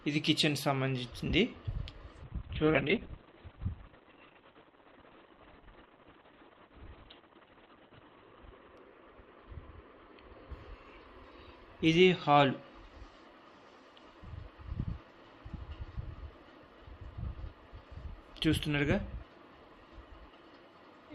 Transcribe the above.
ఇది కిచెన్ సంబంధించింది చూడండి ఇది హాల్ చూస్తున్నారుగా